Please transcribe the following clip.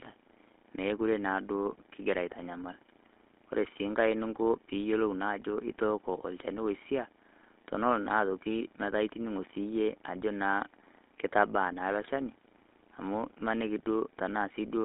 meekure naaduo kingira aitanyamal ore sii nkae ninko peeiyiolou ajo itooko olchani oishia tenelo naa aitoki metaa itining'o siiyie ajo naa kitaabaa iloshani amu imaniki siiduo